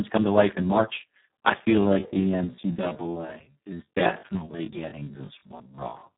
come to life in March, I feel like the NCAA is definitely getting this one wrong